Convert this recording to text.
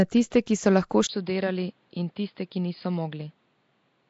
Na tiste, ki so lahko študirali, in tiste, ki niso mogli.